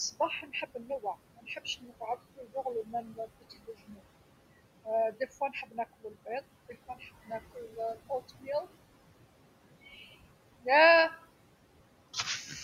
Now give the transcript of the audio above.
صباح نحب نوع، منحبش نقعد دايما غي هو فطور الصباح مرات نحب ناكل البيض، مرات نحب ناكل أوتميل.